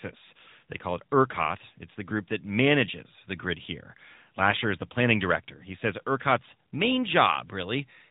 Texas. They call it ERCOT. It's the group that manages the grid here. Lasher is the planning director. He says ERCOT's main job, really,